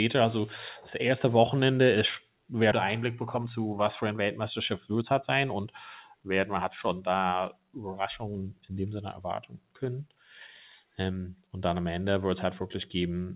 später. Also das erste Wochenende ist, werden Einblick bekommen zu, was für ein Weltmeisterschaft wird es halt sein und werden wir hat schon da Überraschungen in dem Sinne erwarten können. Ähm, und dann am Ende wird es halt wirklich geben,